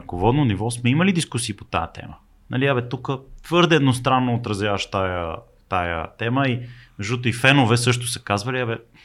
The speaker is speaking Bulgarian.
ръководно ниво сме имали дискусии по тази тема. Нали, абе, тук твърде едностранно отразяваш тая, тая тема и между и фенове също са казвали, абе,